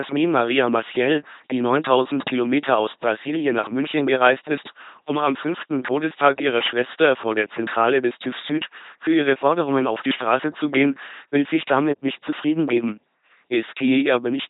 Jasmin Maria Maciel, die 9000 Kilometer aus Brasilien nach München gereist ist, um am fünften Todestag ihrer Schwester vor der Zentrale des TÜV Süd für ihre Forderungen auf die Straße zu gehen, will sich damit nicht zufrieden geben. Es gehe ihr aber nicht